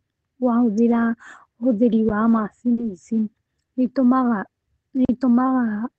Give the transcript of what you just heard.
wahũthĩra ũhũthĩri wa macini ici nĩ ĩtumaga